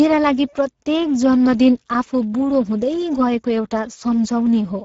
मेरा लागि प्रत्येक जन्मदिन आफू बुढो हुँदै गएको एउटा सम्झउनी हो।